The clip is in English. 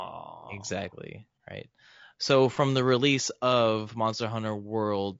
"Oh." Exactly right. So from the release of Monster Hunter World